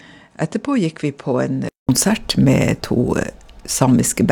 Etterpå gikk vi på en konsert med to samiske